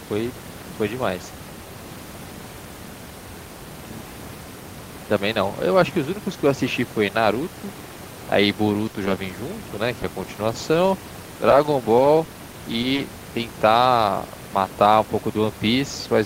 foi, foi demais. Hum. Também não. Eu acho que os únicos que eu assisti foi Naruto, aí Boruto já vem junto, né, que é a continuação, Dragon Ball e tentar matar um pouco do One Piece, mas